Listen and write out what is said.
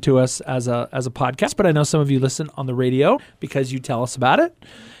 to us as a as a podcast. But I know some of you listen on the radio because you tell us about it,